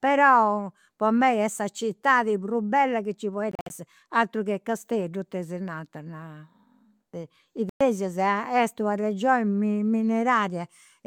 però po mei est sa citadi prus bella chi nci podit essi, aterus che Casteddu, tesinanta, no. Iglesias est una regioni mineraria,